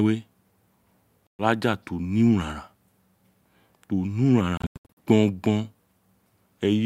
uraran ti o ni uraran gbogbon ní eyewe